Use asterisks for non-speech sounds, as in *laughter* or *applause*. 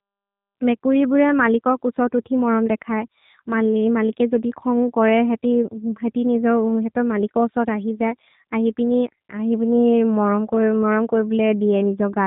मेकुरि बुरे मलिक कुसोत् उथि मोरम् देखए। मलि मलिके जोदि खोन्ग् कोरे *hesitation* हेति निजो हेत मलिक उसोत् अहिजे अहिपिनि अहिपिनि मोरम् कोए, मोरम् कोए बुले दिए निजो